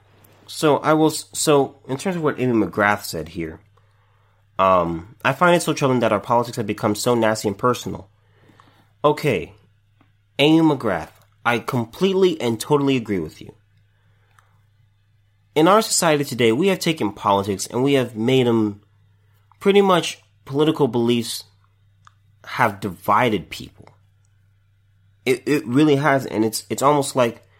so I will. So in terms of what Amy McGrath said here, um, I find it so troubling that our politics have become so nasty and personal. Okay, Amy McGrath, I completely and totally agree with you. In our society today, we have taken politics and we have made them pretty much political beliefs have divided people. It, it really has, and it's it's almost like